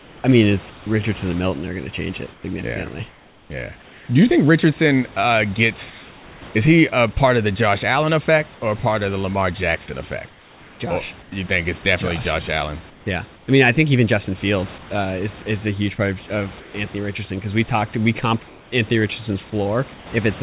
I mean, it's Richardson and Milton are going to change it significantly. Yeah. yeah. Do you think Richardson uh, gets? Is he a part of the Josh Allen effect or a part of the Lamar Jackson effect? Josh, or you think it's definitely Josh. Josh Allen? Yeah, I mean, I think even Justin Fields uh, is is a huge part of, of Anthony Richardson because we talked, we comped Anthony Richardson's floor if it's